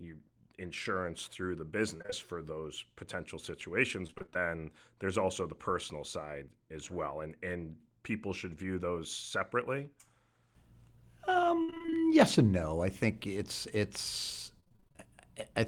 you insurance through the business for those potential situations, but then there's also the personal side as well, and and people should view those separately. Um, yes and no. I think it's it's I